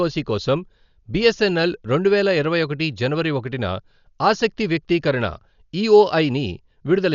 POC కోసం BSNL రెండువేల ఇరవై ఒకటి జనవరి ఒకటిన ఆసక్తి వ్యక్తీకరణ ఈఓఐ ని విడుదల